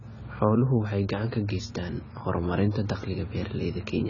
Xooluhu waxay gacan ka geystaan ??horumarinta dakhliga beeralayda Kenya.